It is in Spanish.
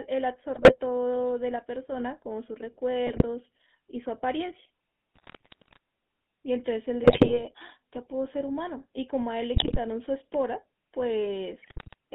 él absorbe todo de la persona, como sus recuerdos y su apariencia. Y entonces él decide, "Ah, ya puedo ser humano. Y como a él le quitaron su espora, pues